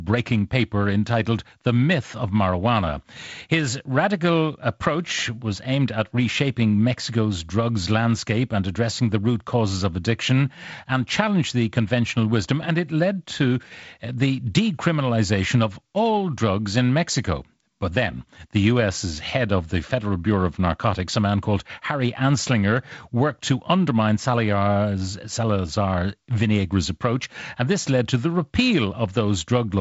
groundbreaking paper entitled The Myth of Marijuana. His radical approach was aimed at reshaping Mexico's drugs landscape and addressing the root causes of addiction and challenged the conventional wisdom, and it led to uh, the decriminalization of all drugs in Mexico then, the US's head of the Federal Bureau of Narcotics, a man called Harry Anslinger, worked to undermine Salazar's, Salazar Viniegra's approach, and this led to the repeal of those drug